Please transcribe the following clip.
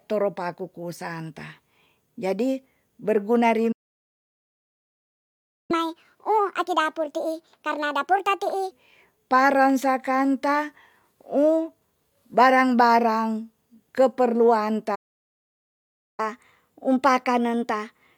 toro pakukusan ta. jadi berguna rimae um aki dapur ti'i karena dapur ta ti'i paren sakanta um barang barang keperluan ta um pakanen ta